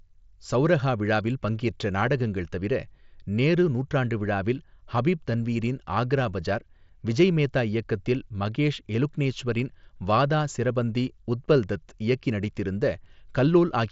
சௌரஹா விழாவில் பங்கேற்ற நாடகங்கள் தவிர நேரு நூற்றாண்டு விழாவில் ஹபீப் தன்வீரின் ஆக்ரா பஜார் விஜய் மேத்தா இயக்கத்தில் மகேஷ் எலுக்னேச்வரின் வாதா சிரபந்தி உத்பல்தத் இயக்கி நடித்திருந்த கல்லோல் ஆகிய